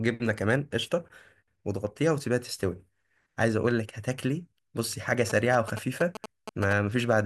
جبنه كمان قشطه وتغطيها وتسيبها تستوي عايز اقول لك هتاكلي بصي حاجه سريعه وخفيفه ما مفيش بعد